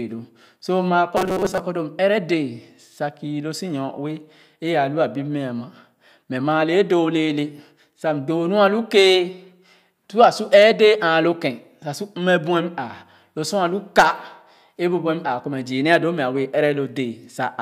lo so maa kɔ doo-wo sa kɔ lo m ɛrɛ dɛɛ sa kii lo su nyor-ue e a lu a bup mɛ a ma mɛ maa lɛɛ doo lɛɛle sa m doo nu a lu kēēn lo a su ɛɛ dee āā lo kèn sa sor mme buɛ m āā lo sor a lu kā e bu buɛ m āā kɔ zii nee a doo mɛ a wɛɛ ɛrɛ lo dɛɛ sa